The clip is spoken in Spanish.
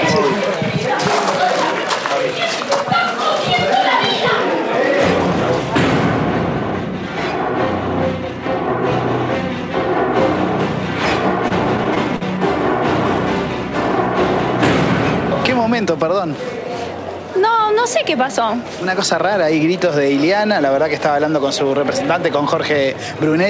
perdón. No, no sé qué pasó. Una cosa rara, hay gritos de Iliana, la verdad que estaba hablando con su representante, con Jorge Brunelli,